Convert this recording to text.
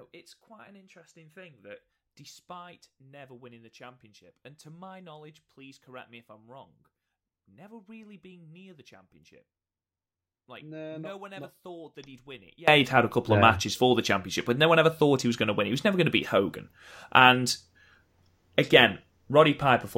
it's quite an interesting thing that despite never winning the championship, and to my knowledge, please correct me if I'm wrong, never really being near the championship. Like no, no not, one ever not... thought that he'd win it. Yeah, he'd had a couple of yeah. matches for the championship, but no one ever thought he was going to win. He was never going to beat Hogan. And again, Roddy Piper